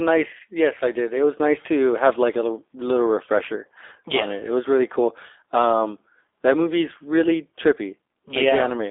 nice. Yes, I did. It was nice to have like a little refresher yeah. on it. It was really cool. Um, that movie's really trippy. Like yeah. anime.